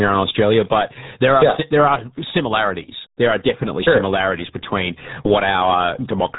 here in Australia, but there are yeah. si- there are similarities. There are definitely sure. similarities between what our democracy